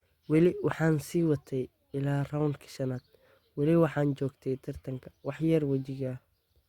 "Weli waxaan sii watay ilaa raundka shanaad, wali waxaan joogay tartankan, wax yar wajiiga."